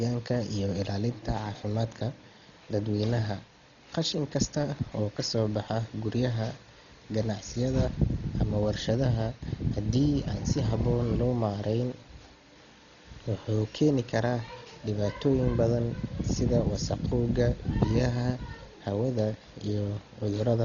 deegaanka iyo ilaalinta caafimaadka dadweynaha. Qashin kasta oo ka soo baxa guryaha, ganacsiyada ama warshadaha, haddii aan si habboon loo maarayn, wuxuu keeni karaa dhibaatooyin badan sida wasakhowga biyaha, hawada iyo cudurada